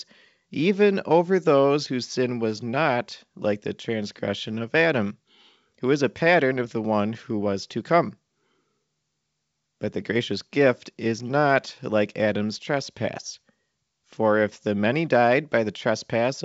even over those whose sin was not like the transgression of Adam, who is a pattern of the one who was to come. But the gracious gift is not like Adam's trespass. For if the many died by the trespass